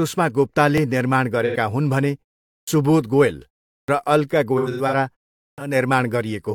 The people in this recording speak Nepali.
सुष्मा गुप्ताले निर्माण गरेका हुन् भने सुबोध गोयल र अल्का गोयलद्वारा सह निर्माण गरिएको